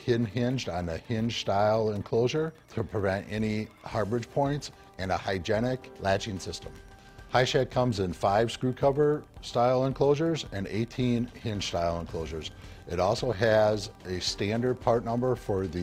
hidden hinged on a hinge style enclosure to prevent any harborage points and a hygienic latching system. HyShed comes in five screw cover style enclosures and 18 hinge style enclosures. It also has a standard part number for the